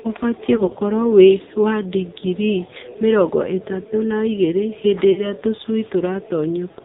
ũbatiĩ gũkorwo wĩ wa ndingiri mĩrongo ĩtatũ na igĩrĩ hĩndĩ ĩrĩa tũcui tũratonyio